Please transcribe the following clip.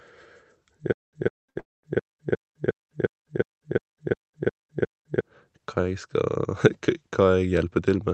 Ja, hva jeg skal k hva jeg hjelper til